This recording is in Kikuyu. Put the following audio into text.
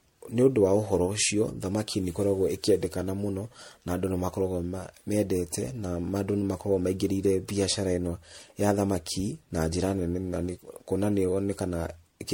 nĩũndũ wa ũhoro ũcio, thamaki nĩkoragwo ĩkĩendekana mũno na andũ nĩmakoragwo mamĩendete na andũ nĩmakoragwo maingĩrĩire mbiacara ĩno ya thamaki na njĩra nene, na nĩ kuona nĩyonekanaga